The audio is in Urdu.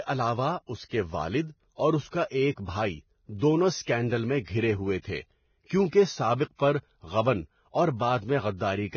علاوہ، اس کے والد اور اس کا ایک بھائی دونوں اسکینڈل میں گھرے ہوئے تھے کیونکہ سابق پر غبن اور بعد میں غداری